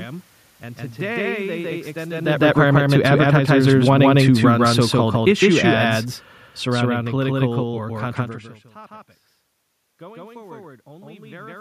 And today they extended that requirement to advertisers wanting to run so called issue ads surrounding political or controversial topics. Going forward, only verified